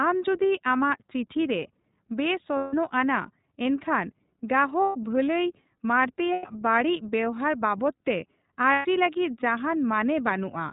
ᱟᱢ ᱡᱩᱫᱤ ᱟᱢᱟᱜ ᱪᱤᱴᱷᱤ ᱨᱮ ᱵᱮᱥᱚᱥᱱᱚᱜ ᱟᱱᱟ, ᱮᱱᱠᱷᱟᱱ ᱜᱟᱦᱚᱠ ᱵᱷᱟᱹᱞᱟᱹᱭ ᱢᱟᱬᱛᱮᱭᱟᱜ ᱵᱟᱹᱲᱤᱡ ᱵᱮᱵᱦᱟᱨ ᱵᱟᱵᱚᱛ ᱛᱮ ᱟᱹᱨᱡᱤ ᱞᱟᱹᱜᱤᱫ ᱡᱟᱦᱟᱱ ᱢᱟᱱᱮ ᱵᱟᱹᱱᱩᱜᱼᱟ ᱾